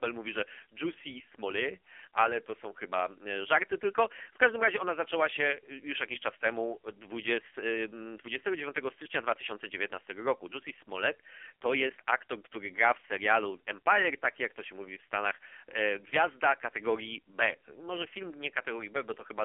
mówi, że Juicy Smollett, ale to są chyba e, żarty tylko. W każdym razie ona zaczęła się e, już jakiś czas temu, 20, 29 e, stycznia 2019 roku. Juicy Smollett to jest aktor, który gra w serialu Empire, tak jak to się mówi w Stanach, gwiazda kategorii B. Może film nie kategorii B, bo to chyba